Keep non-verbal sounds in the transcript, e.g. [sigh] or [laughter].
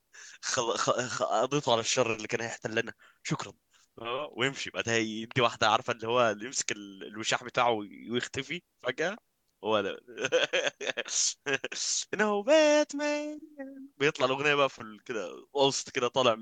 خل... خ... خ... قضيته على الشر اللي كان هيحتلنا شكرا آه، ويمشي بعدها يدي واحده عارفه اللي هو اللي يمسك ال... الوشاح بتاعه وي- ويختفي فجاه هو ده [laughs] انه باتمان بيطلع الاغنيه بقى في ال- كده وسط كده طالع